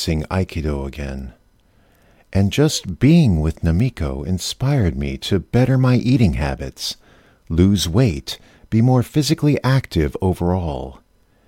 Aikido again. And just being with Namiko inspired me to better my eating habits, lose weight, be more physically active overall,